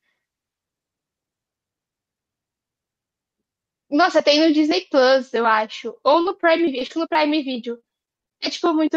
Nossa, tem no Disney Plus, eu acho. Ou no Prime, acho que no Prime Video. É, tipo, muito